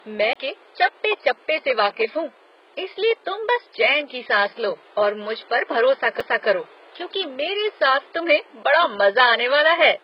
मैं के चप्पे चप्पे से वाकिफ़ हूँ, इसलिए तुम बस चैन की सांस लो और मुझे पर भरोसा करो, क्योंकि मेरे साथ तुम्हें बड़ा मज़ा आने वाला है।